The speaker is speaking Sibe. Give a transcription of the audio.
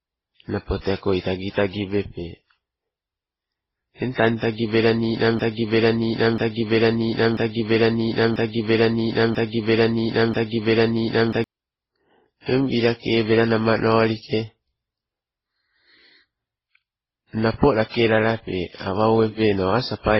napo te koi tagi tagi bepe. Eng tagi tagi bela ninang eng wila kebe namanolike. Napo lakelalape awa owepeno a' sapaia